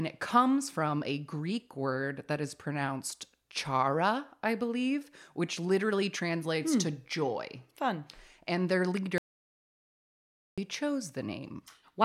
and it comes from a Greek word that is pronounced chara, I believe, which literally translates hmm. to joy. Fun. And their leader, chose the name.